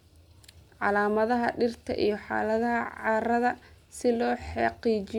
calaamadaha dhirta iyo xaaladda carrada si loo xaqiijiyo